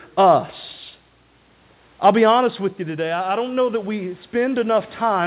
us. I'll be honest with you today, I don't know that we spend enough time